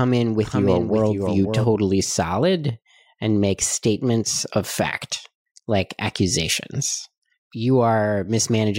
come in with your worldview totally solid and make statements of fact, like accusations. You are mismanaging